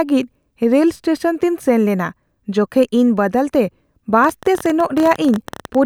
ᱞᱟᱹᱜᱤᱫ rail station ᱛᱤᱧ ᱥᱮᱱ ᱞᱮᱱᱟ ᱡᱚᱠᱷᱮᱡ ᱤᱧ ᱵᱟᱫᱟᱞᱛᱮ ᱵᱟᱥᱛᱮ ᱥᱮᱱᱚᱜ ᱨᱮᱭᱟᱜ ᱤᱧ